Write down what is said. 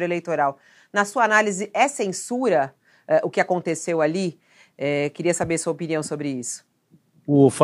Eleitoral. Na sua análise, é censura é, o que aconteceu ali? É, queria saber sua opinião sobre isso. O